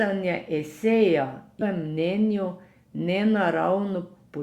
eseja mnenju nenaravno